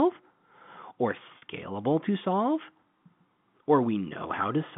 or scalable to solve or we know how to